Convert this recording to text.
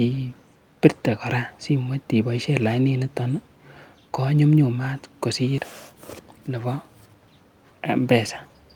ibirte kora simoit iboishe lainit niton konyumyumat kosir nebo mpesa